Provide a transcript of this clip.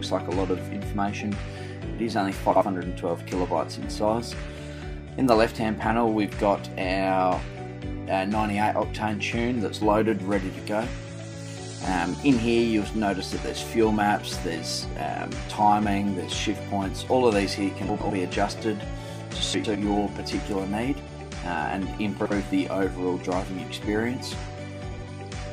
looks like a lot of information. It is only 512 kilobytes in size. In the left hand panel we've got our uh, 98 octane tune that's loaded ready to go. Um, in here, you'll notice that there's fuel maps, there's um, timing, there's shift points. All of these here can all be adjusted to suit your particular need uh, and improve the overall driving experience.